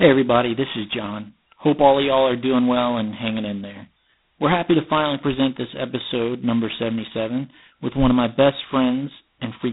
Hey everybody, this is John. Hope all y'all are doing well and hanging in there. We're happy to finally present this episode, number 77, with one of my best friends and